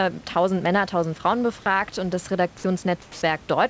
1000 Männer, 1000 Frauen befragt und das Redaktionsnetzwerk